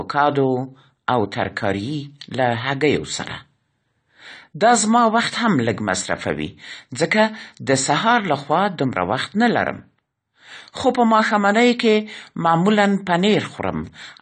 اووکادو او ترکاري له هګیو سره. دا زما وخت هم لږ مصرفوي ځکه د سهار لخوا دومره وخت نه لرم. خو په ماښامنۍ کې معمولا پنیر خورم